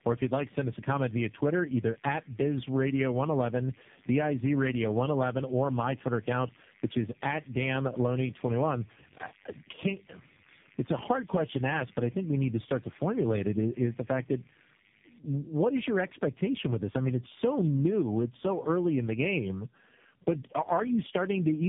Or if you'd like, send us a comment via Twitter, either at BizRadio111, B I Z Radio 111, or my Twitter account, which is at Dan Loney21. Uh, it's a hard question to ask, but I think we need to start to formulate it is the fact that what is your expectation with this? I mean, it's so new, it's so early in the game. But are you starting to